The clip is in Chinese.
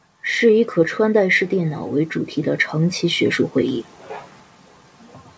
是以可穿戴式电脑为主题的长期学术会议。